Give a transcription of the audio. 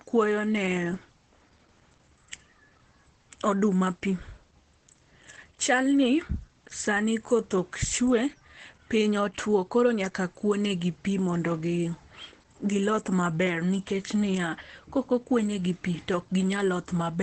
kuoyo ne oduma pii. Chal ni sani koth ok chwe piny otuo koro nyaka kuo ne gi pii mondo gi giloth maber nikech niya, koko kwone gi pii tok ginyal loth maber